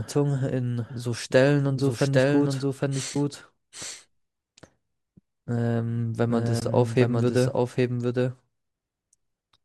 in so Ställen und so fände ich gut, ähm, wenn man das aufheben würde.